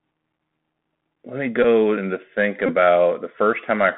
let me go and to think about the first time I